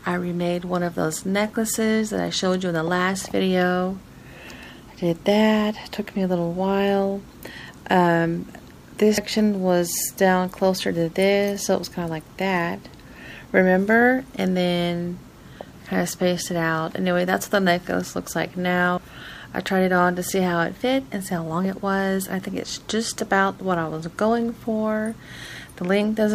I remade one of those necklaces that I showed you in the last video. I did that. It took me a little while. Um, this section was down closer to this, so it was kind of like that. Remember? And then kind of spaced it out. Anyway, that's what the necklace looks like now. I tried it on to see how it fit and see how long it was. I think it's just about what I was going for. The length is